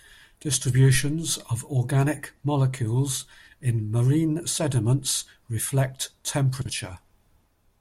Distributions of organic molecules in marine sediments reflect temperature.